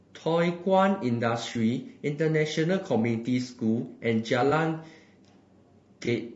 Thow Kwang Industry International Community School and Jalan